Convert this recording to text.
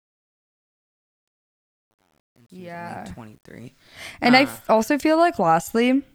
by the time this album had come out, and she yeah. was only twenty three. And uh, I f- also feel like, lastly,